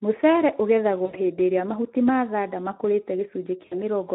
mũcere ũgethagwo hĩndĩ ĩria mahuti ma thanda makũrĩte gĩcunjĩ kĩa mĩrongo ĩnana harĩ igana.